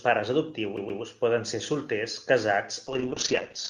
pares adoptius poden ser solters, casats o divorciats.